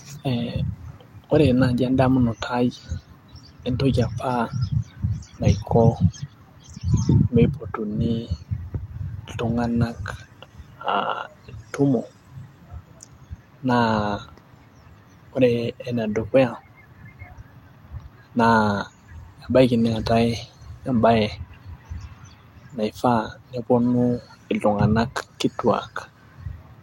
ee ore naaji edamunoto ai entoki apa naiko, meipotuni iltunganak.aa kumok naa ore ene dukuya naa ebaiki neetae ebaye naifaa nepuonu iltungank kituak